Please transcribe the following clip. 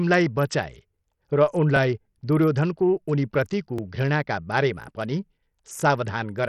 भीमलाई बँचाए र उनलाई दुर्योधनको उनीप्रतिको घृणाका बारेमा पनि सावधान